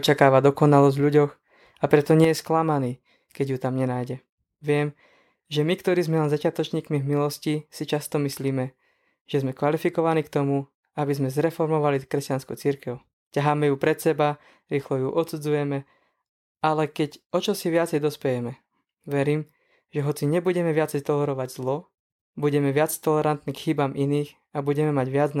Neočakáva dokonalosť v ľuďoch a preto nie je sklamaný, keď ju tam nenájde. Viem, že my, ktorí sme len začiatočníkmi v milosti, si často myslíme, že sme kvalifikovaní k tomu, aby sme zreformovali kresťanskú církev. Ťaháme ju pred seba, rýchlo ju odsudzujeme, ale keď o čo si viacej dospejeme, verím, že hoci nebudeme viacej tolerovať zlo, Budeme viac tolerantní k chybám iných a budeme mať viac